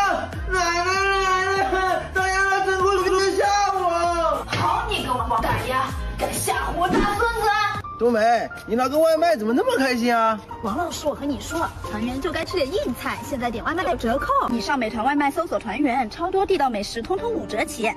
我大孙子，冬梅，你拿个外卖怎么那么开心啊？王老师，我和你说，团圆就该吃点硬菜，现在点外卖有折扣，你上美团外卖搜索“团圆”，超多地道美食，通通五折起，